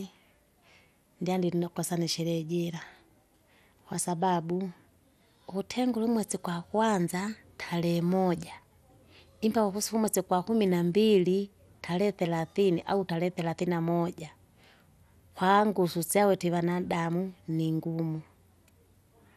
ndyandi inokwa sana isheherre jira kwasababu, ukutengure umwesi gwakwanza tarehe moja, impaka ukusika umwesi ugwakumi nambili tarehe therasini au tarehe therasini namoja. Kwangu susyawe tivanadamu ningumu,